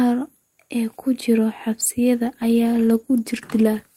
qaar ee ku jira xabsiyada ayaa lagu jirdilaa.